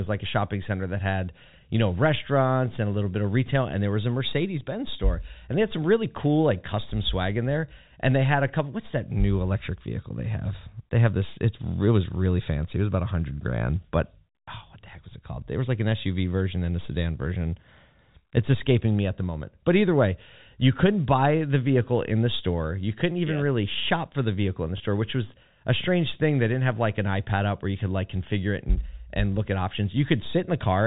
was like a shopping center that had you know restaurants and a little bit of retail, and there was a Mercedes Benz store, and they had some really cool like custom swag in there. And they had a couple. What's that new electric vehicle they have? They have this. It's it was really fancy. It was about a hundred grand, but oh, what the heck was it called? There was like an SUV version and a sedan version. It's escaping me at the moment. But either way, you couldn't buy the vehicle in the store. You couldn't even yeah. really shop for the vehicle in the store, which was a strange thing. They didn't have like an iPad up where you could like configure it and and look at options. You could sit in the car,